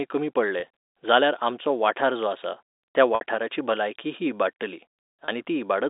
कमी पडले, जाल्यार आमचो वाठार जो आसा, त्या वाठाराची भलायकी ही इबाडटली, आनी ती इबाडत